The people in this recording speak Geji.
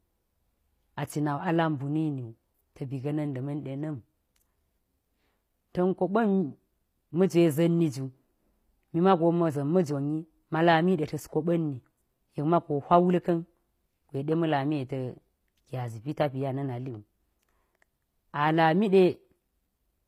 acina wo alak mbunini ta̱ biga̱na̱n da̱n dana̱n ta̱n ko ɓa̱n majwe za̱nniju mimago ma̱ za̱n ma̱ jon wi malami de tas ko ɓa̱mni yek majo bwawulka̱n gwe de ma̱lamide tegyazi pitepiya na̱ naliwu alamide